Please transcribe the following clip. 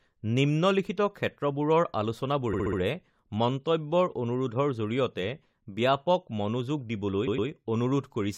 নিম্নলিখিত ক্ষেত্ৰবোৰৰ আলোচনাবোৰে মন্তব্যৰ অনুৰোধৰ জৰিয়তে ব্যাপক মনোযোগ দিবলৈ অনুৰোধ কৰিছে: